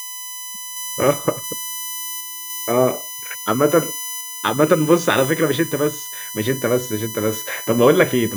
اه اه عامة عامة بص على فكرة مش انت بس مش انت بس مش انت بس طب بقول لك ايه طب